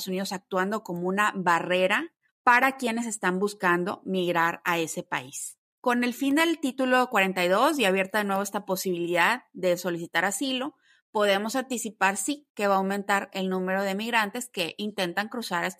Unidos, actuando como una barrera para quienes están buscando migrar a ese país. Con el fin del título 42 y abierta de nuevo esta posibilidad de solicitar asilo, podemos anticipar sí que va a aumentar el número de migrantes que intentan cruzar a